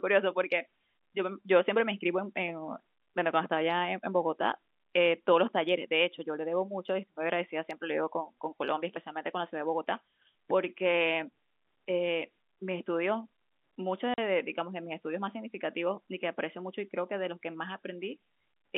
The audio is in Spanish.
curioso porque yo, me- yo siempre me inscribo en, en, bueno, cuando estaba allá en, en Bogotá, eh, todos los talleres. De hecho, yo le debo mucho y estoy agradecida, siempre lo digo con, con Colombia, especialmente con la ciudad de Bogotá, porque eh, mis estudios, muchos de, de, digamos, de mis estudios más significativos y que aprecio mucho y creo que de los que más aprendí